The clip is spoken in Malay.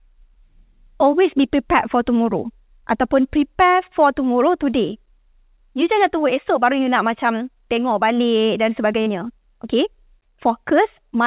Always be prepared for tomorrow. Ataupun prepare for tomorrow today. You jangan tunggu esok baru you nak macam tengok balik dan sebagainya. Okay? Fokus